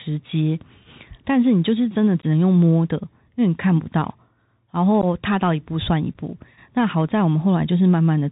石阶，但是你就是真的只能用摸的，因为你看不到，然后踏到一步算一步。那好在我们后来就是慢慢的